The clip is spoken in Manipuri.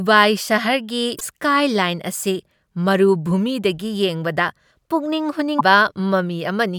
ꯗꯨꯕꯥꯏ ꯁꯍꯔꯒꯤ ꯁ꯭ꯀꯥꯏꯂꯥꯏꯟ ꯑꯁꯤ ꯃꯔꯨꯚꯨꯃꯤꯗꯒꯤ ꯌꯦꯡꯕꯗ ꯄꯨꯛꯅꯤꯡ ꯍꯨꯅꯤꯡꯉꯥꯏ ꯑꯣꯏꯕ ꯃꯃꯤ ꯑꯃꯅꯤ